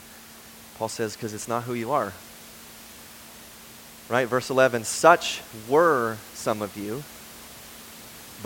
Paul says, because it's not who you are. Right? Verse 11 Such were some of you, but